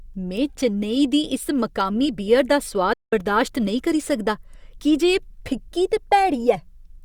में चेन्नई दी इस मकामी बियर दा सोआद बर्दाश्त नेईं करी सकदा की जे एह् फिक्की ते भैड़ी ऐ।